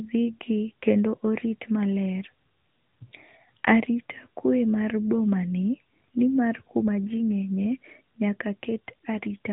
opidhigi kendo orit maler. Arita kwe mar boma ni, nimar kuma jii ng'enye nyaka ket arita